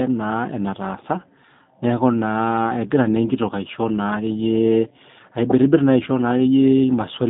naa enayaasa, neeku egira naa ekitok aishoo naakeyie aibirrirr naakeyie aisho naakeyie maswali